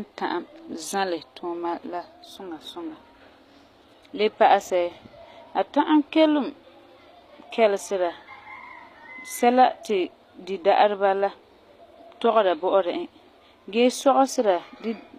ta'am zalɛ tuuma la suŋa suŋa. Le pa'asɛ, a ta'am kelum kɛlesera sɛla ti dida'areba la tɔgera bɔ'ɔra e gee sɔgesera